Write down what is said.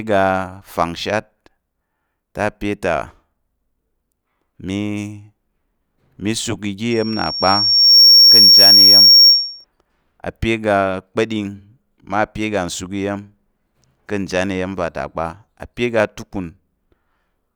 aga fangshat te ape mi suk ga iya̱m nna kpa ka̱ njan iya̱m, ape age kpa̱ɗing mma ape aga suk iya̱m ká̱ njan iya̱m va ta kpa, ape aga tukun